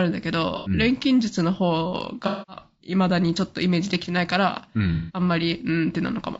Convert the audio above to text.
るんだけど、ん、錬金術の方が未だにちょっとイメージできてないから、うん、んまりうんってなのかも。